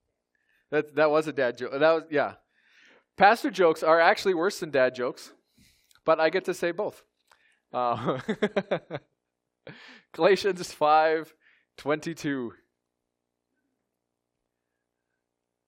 That that was a dad joke. That was yeah. Pastor jokes are actually worse than dad jokes but I get to say both. Uh, Galatians 5 22.